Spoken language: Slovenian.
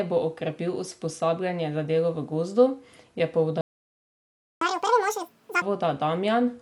bo okrepil usposabljanje za delo v gozdu, je poudaril prvi mož zavoda Damjan